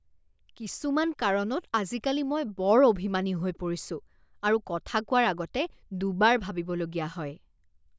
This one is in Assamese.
কিছুমান কাৰণত আজিকালি মই বৰ অভিমানী হৈ পৰিছো আৰু কথা কোৱাৰ আগতে দুবাৰ ভাবিবলগীয়া হয়।